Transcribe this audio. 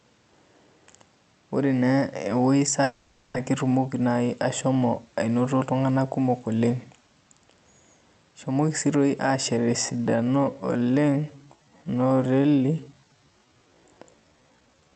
ore nai ewoi safi naketumoki ashomo ainoto ltunganak kumok oleng eshomoki si ashet tesidano oleng